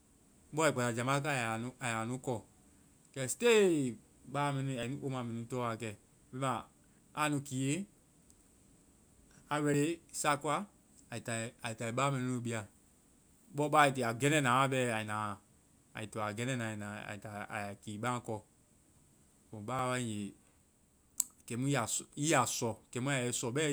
Bɔ ai gbasajambá kai a ya-a ya nu ko. Kɛ stay báwaa mɛ nu, a nui old ma mɛ nu tɔ wa kɛ. Bɛma aa nu kiie, ready sa koa, ai ta-ai ta ai báwaa mɛ nunu bia. Bɔ báwaa ai to a gɛŋndɛ na wa ai na a. Ai to a gɛŋndɛ na wa ai na ai ya kii baaŋ kɔ. Ko mu báwaa wae ŋge kɛmu i ya sɔ kɛmu a yɛ i sɔ